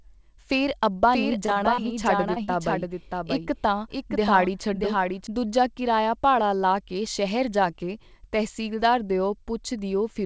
ਫੇਰ ਅੱਬਾ ਨੇ ਜਾਣਾ ਹੀ ਛੱਡ ਦਿੱਤਾ ਬਈ ਇੱਕ ਤਾਂ ਦਿਹਾੜੀ ਛੱਡੋ ਦੂਜਾ ਕੀਰਾਇਆ ਭਾੜਾ ਲਾ ਕੇ ਸ਼ਹਿਰ ਜਾ ਕੇ ਤਹਿਸੀਲਦਾਰ ਦਿਓ ਪੁੱਛਦਿਓ